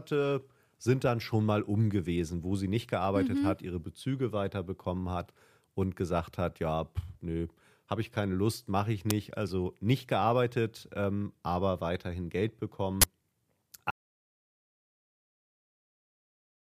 Monate sind dann schon mal um gewesen, wo sie nicht gearbeitet mhm. hat, ihre Bezüge weiterbekommen hat und gesagt hat, ja, pff, nö, habe ich keine Lust, mache ich nicht. Also nicht gearbeitet, ähm, aber weiterhin Geld bekommen. dazu